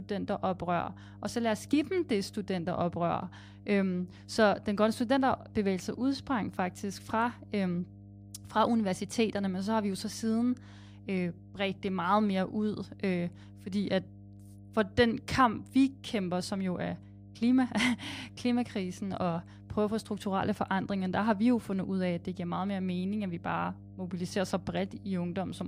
studenteroprør, og så lad os give dem det studenteroprør. Øhm, så den grønne studenterbevægelse udsprang faktisk fra, øhm, fra universiteterne, men så har vi jo så siden øh, bredt det meget mere ud, øh, fordi at for den kamp, vi kæmper, som jo er klima, klimakrisen og at få strukturelle forandringer, der har vi jo fundet ud af, at det giver meget mere mening, at vi bare mobiliserer så bredt i ungdom som